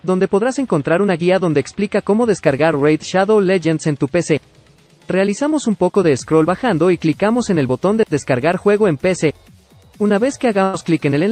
donde podrás encontrar una guía donde explica cómo descargar Raid Shadow Legends en tu PC. Realizamos un poco de scroll bajando y clicamos en el botón de descargar juego en PC, una vez que hagamos clic en el